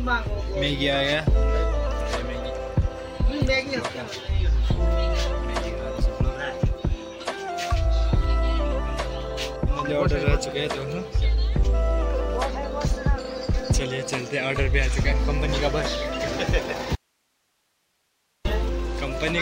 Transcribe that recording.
Maggi आ गया Maggi पहले order आ चुके हैं दोनों चलिए चलते ऑर्डर भी आ चुका है कंपनी का बस कंपनी